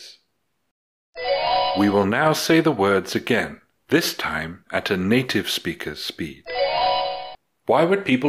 We will now say the words again, this time at a native speaker's speed. Why would people